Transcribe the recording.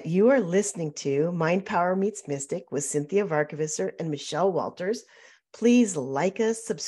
you are listening to Mind Power Meets Mystic with Cinthia Varkevisser and Michelle Walters. Please like us,